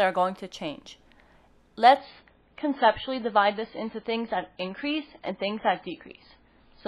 are going to change. Let's conceptually divide this into things that increase and things that decrease.